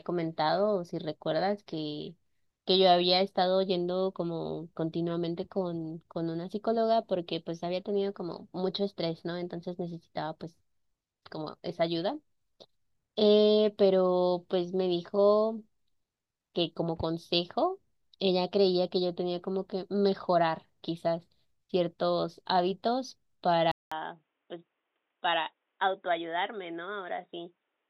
comentado o si recuerdas que, que yo había estado yendo como continuamente con, con una psicóloga porque pues había tenido como mucho estrés, ¿no? Entonces necesitaba pues como esa ayuda. Eh, pero pues me dijo que como consejo, ella creía que yo tenía como que mejorar quizás ciertos hábitos para... pues para autoayudarme, ¿no? Ahora sí.